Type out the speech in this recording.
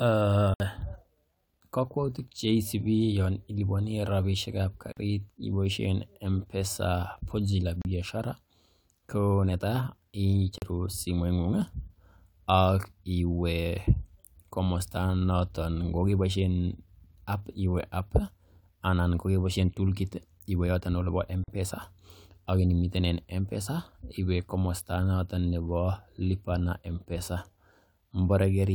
Kokwoutik che isubi yon iliponi rabishek ab karit iboishen M-Pesa pochi la biashara netai icheru simoing'ung ak iwe komosta noton, ngokeboishen app iwe app anan ngo keboishen tool kit iwe yoton olebo M-Pesa ak inimiten M-Pesa iwe komosta noton nebo Lipa na M-Pesa ngobore keriit